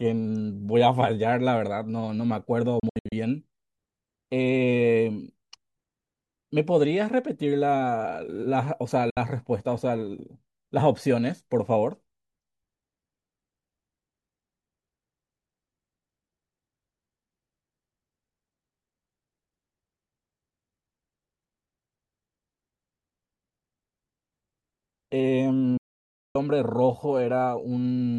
que n- voy a fallar, la verdad, no, no me acuerdo muy bien. Eh, ¿me podrías repetir la, la- o sea, las respuestas, o sea, l- las opciones, por favor? Em, hombre rojo era un